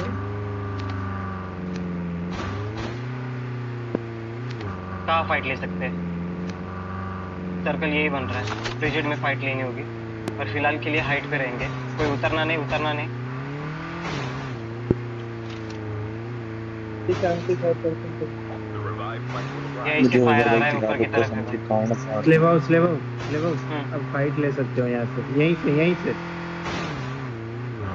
Fight ले सकते हैं सर्कल यही बन रहा है ब्रिजेड में फाइट लेनी होगी पर फिलहाल के लिए हाइट पे रहेंगे कोई उतरना नहीं उतरना नहीं हम्म। अब फाइट ले सकते हो यहाँ से यहीं से यहीं से